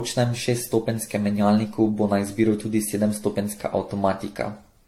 ročnem šeststopenjskem menjalniku bo na izbiro tudi sedemstopenjska avtomatika.